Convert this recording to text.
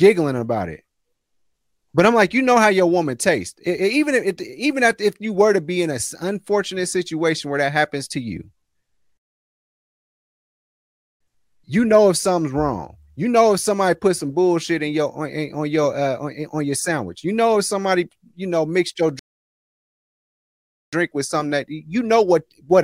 giggling about it. But I'm like, you know how your woman tastes. It, it, even if it, even if you were to be in an unfortunate situation where that happens to you, you know if something's wrong. You know if somebody put some bullshit in your on, on your uh, on, on, your sandwich. You know if somebody you know mixed your drink with something that you know what what